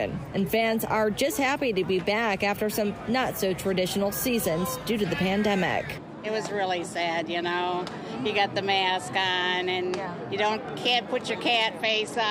and fans are just happy to be back after some not so traditional seasons due to the pandemic. It was really sad, you know. You got the mask on, and yeah. you don't can't put your cat face